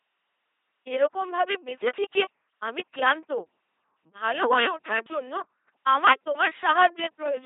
এরকম ভাবে বেঁচে থেকে আমি ক্লান্ত! ভালো হয়ে ওঠার জন্য আমার তোমার সাহায্যের প্রয়োজন!